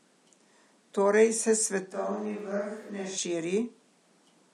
Torej se svetovni vrh ne širi?